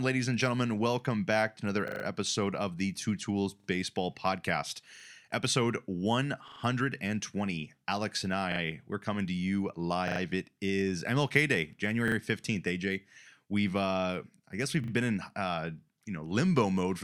ladies and gentlemen? Welcome back to another episode of the Two Tools Baseball Podcast, episode 120. Alex and I, we're coming to you live. It is MLK Day, January 15th. AJ, we've, uh, I guess we've been in, uh, you know, limbo mode for